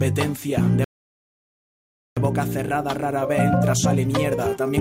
competencia. De boca cerrada rara vez entra sale mierda. También